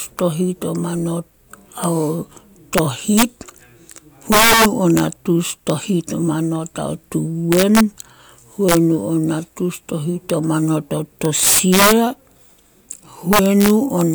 tohit o manot ao tohit, huenu o natus tohit ao tuwen, huenu o natus tohit o manot ao tosia huenu o